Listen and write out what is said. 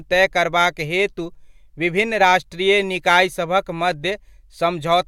तय करबाक हेतु विभिन्न राष्ट्रीय निकायसभक मध्य समझौता